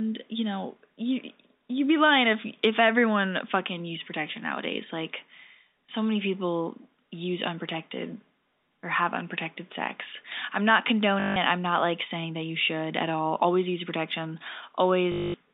you know you you'd be lying if if everyone fucking used protection nowadays like so many people use unprotected or have unprotected sex i'm not condoning it i'm not like saying that you should at all always use protection always